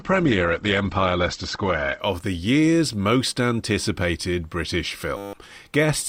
premiere at the Empire Leicester Square of the year's most anticipated British film. Guests